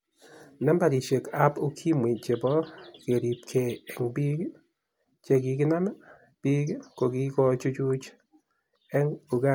Nambarishek ab ukimwi chebo keribke eng bik chikinam bik kokikochuch eng